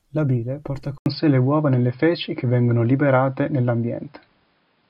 La bile porta con sé le uova nelle feci che vengono liberate nell'ambiente.